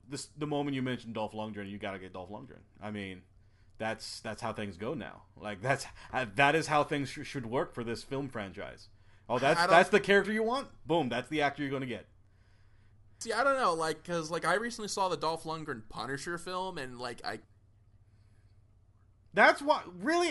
this the moment you mentioned Dolph Lundgren, you got to get Dolph Lundgren. I mean, that's that's how things go now. Like that's uh, that is how things sh- should work for this film franchise. Oh, that's that's the character you want. Boom, that's the actor you're going to get. See, I don't know, like, cause like I recently saw the Dolph Lundgren Punisher film, and like I. That's what